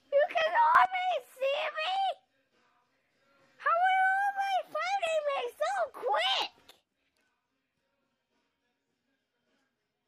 is on me, see me? How are all my fighting me so quick?